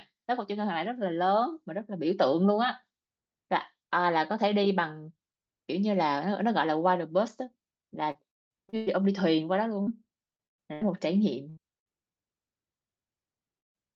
nó có một trung tâm thương mại rất là lớn mà rất là biểu tượng luôn á là à, là có thể đi bằng kiểu như là nó, nó gọi là water bus á, là như đi, ông đi thuyền qua đó luôn á là nó một trải nghiệm